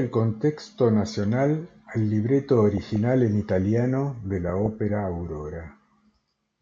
el contexto nacional al libreto original en italiano de la ópera Aurora.